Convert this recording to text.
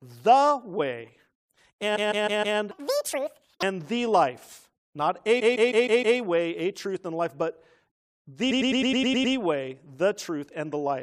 the way and the truth and the life. Not a way, a truth, and life, but the way, the truth, and the life.